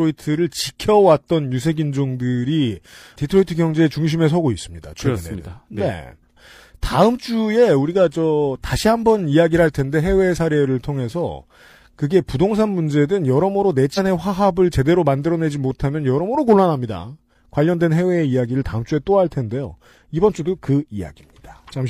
디트로이트를 지켜왔던 유색인종들이 디트로이트 경제의 중심에 서고 있습니다. 최근에는. 네. 네. 다음 주에 우리가 저 다시 한번 이야기를 할 텐데 해외 사례를 통해서 그게 부동산 문제든 여러모로 내치에 간의 화합을 제대로 만들어내지 못하면 여러모로 곤란합니다. 관련된 해외의 이야기를 다음 주에 또 할 텐데요. 이번 주도 그 이야기입니다. 잠시